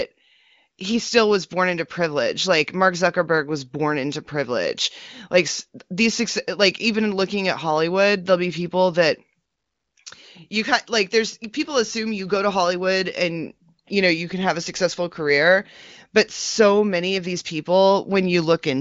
he still was born into privilege like mark zuckerberg was born into privilege like these like even looking at hollywood there'll be people that you kind like there's people assume you go to Hollywood and you know you can have a successful career, but so many of these people when you look